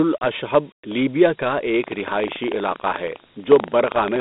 الاَشہب Libya کا ایک رہائشی علاقہ ہے جو برقہ میں